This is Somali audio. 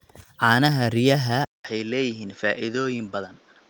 Caanaha riyaha waxay leeyihiin faa'iidooyin badan.